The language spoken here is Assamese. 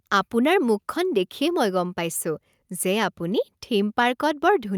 আপোনাৰ মুখখন দেখিয়েই মই গম পাইছোঁ যে আপুনি থীম পাৰ্কত বৰ